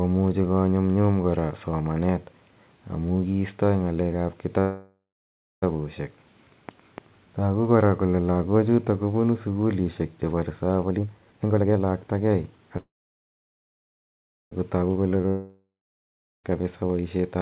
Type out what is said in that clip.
komuchi konyumnyum kora somanet amu kigiistoi ngalekab kitabusiek. Tagu kora kole lagochuto kobunu reserve olin eng olegelaktagei ago tagu kole kapisa boisietab